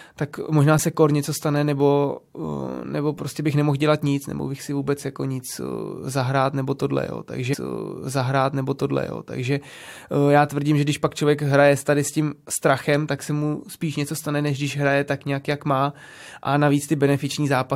tak možná se kor něco stane nebo, eh, nebo prostě bych nemohl dělat nic, nebo bych si vůbec jako nic eh, zahrát nebo tohle. Jo. Takže eh, já tvrdím, že když pak člověk hraje tady s tím strachem, tak se mu spíš něco stane, než když hraje tak nějak, jak má. A navíc ty benefiční